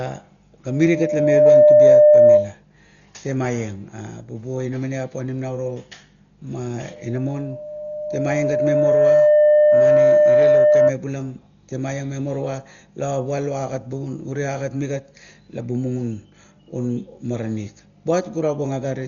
ga mirie gat la mauluan tubiat eba mela. Temaieng bubuo inamaniap nauro inamon, temaieng gat me morowa mani ire gan la uke me bulam, temaieng me morowa la wal agat bun ure agat migat la bumugunmaranit. Buat gura buong agarit,